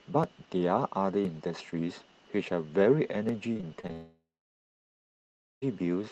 but there are other industries which are very energy intensive bills